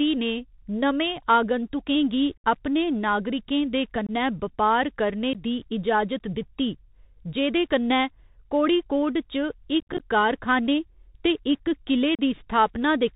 ने नमें आगंतुकें गी अपने नागरिकें दे कन्नै बपार करने दी इजाजत दित्ती, जेह्‌‌‌दे कन्नै कोड़िकोड च इक कारखाने ते इक किले दी स्थापना दे